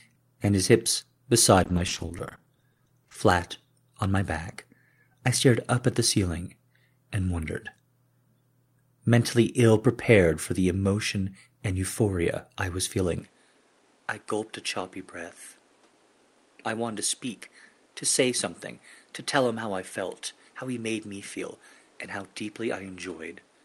and his hips beside my shoulder. Flat on my back, I stared up at the ceiling and wondered. Mentally ill prepared for the emotion and euphoria I was feeling, I gulped a choppy breath. I wanted to speak, to say something, to tell him how I felt, how he made me feel, and how deeply I enjoyed what